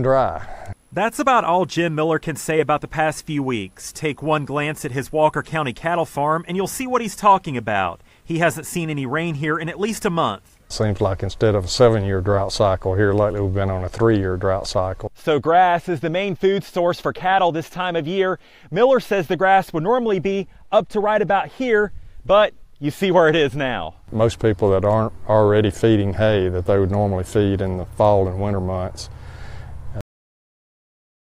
dry. That's about all Jim Miller can say about the past few weeks. Take one glance at his Walker County cattle farm and you'll see what he's talking about. He hasn't seen any rain here in at least a month. Seems like instead of a seven year drought cycle here lately, we've been on a three year drought cycle. So, grass is the main food source for cattle this time of year. Miller says the grass would normally be up to right about here, but you see where it is now. Most people that aren't already feeding hay that they would normally feed in the fall and winter months